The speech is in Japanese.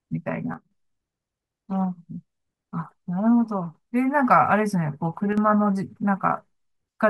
みたいな。うん。あ、なるほど。で、なんか、あれですね、こう、車のじ、なんか、ひか